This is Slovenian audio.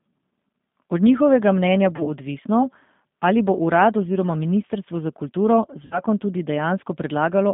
Od njihovega mnenja odvisno, ali bo urad oziroma ministrstvo za kulturo zakon tudi dejansko predlagalo